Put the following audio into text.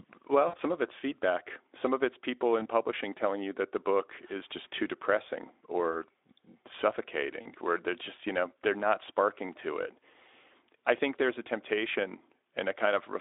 Well, some of it's feedback. Some of it's people in publishing telling you that the book is just too depressing or suffocating, or they're just, you know, they're not sparking to it. I think there's a temptation and a kind of